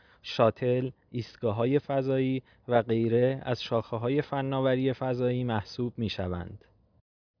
شاتل، ایستگاه های فضایی و غیره از شاخه های فناوری فضایی محسوب می شوند.